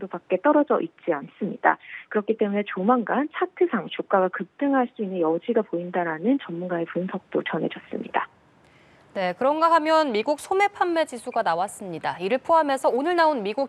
정도밖에 떨어져 있지 않습니다. 그렇기 때문에 조만간 차트상 주가가 급등할 수 있는 여지가 보인다라는 전문가의 분석도 전해졌습니다. 네, 그런가 하면 미국 소매 판매 지수가 나왔습니다. 이를 포함해서 오늘 나온 미국